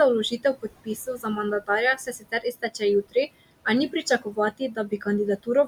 vložitev podpisov za mandatarja se sicer izteče jutri, a ni pričakovati, da bi kandidaturo